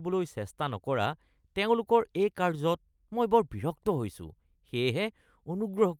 কৰিবলৈ চেষ্টা নকৰা তেওঁলোকৰ এই কাৰ্য্যত মই বৰ বিৰক্ত হৈছো সেয়েহে অনুগ্ৰহ